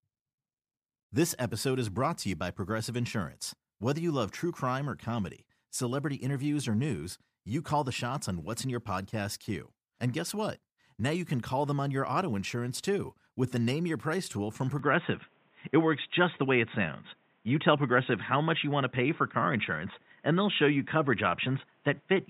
This episode is brought to you by Progressive Insurance. Whether you love true crime or comedy, celebrity interviews or news, you call the shots on what's in your podcast queue. And guess what? Now you can call them on your auto insurance too with the Name Your Price tool from Progressive. It works just the way it sounds you tell Progressive how much you want to pay for car insurance, and they'll show you coverage options that fit